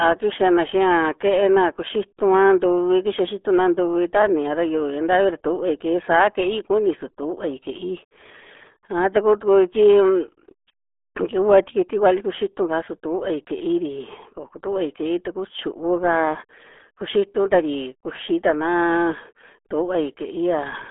kixana xi'a kuie'e naa kuxitu a ntuvi kixa xitunaa ntuvi tani a ra yu ña ntavi ra tuvai kuie'ia saa kuie'i kuni su tuvai kuie'i. A tukú tu sti, nti ku a sti kiti vali kuxitu kaa su tuvai kuie'i rii ko kutuvai kuie'i tukú chu'u kaa kuxitu tarii kuxi ta naa tuvai kuie'ia